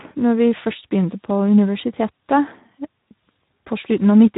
Når vi først begynte på universitetet på slutten av